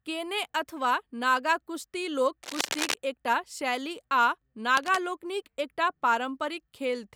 केने अथवा नागा कुश्ती लोक कुश्तीक एकटा शैली आ नागा लोकनिक एकटा पारम्परिक खेल